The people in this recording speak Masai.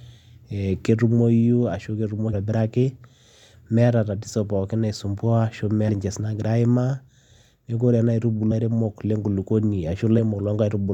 ee ketumoyu ashu ketumoki aitobiraki meeta tatizo pookin nai sumbua ashu meeta challenges nagiraa aimaa. Neeku ore ena aitubului ilairemok le nkulukoni ashu ilairemok lo nkaitubulu